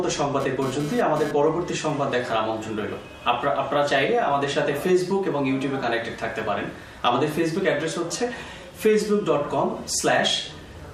মতো সংবাদ এ পর্যন্তই আমাদের পরবর্তী সংবাদ দেখার আমন্ত্রণ রইল আপনারা আপনারা চাইলে আমাদের সাথে ফেসবুক এবং ইউটিউবে কানেক্টেড থাকতে পারেন আমাদের ফেসবুক অ্যাড্রেস হচ্ছে ফেসবুক ডট কম স্ল্যাশ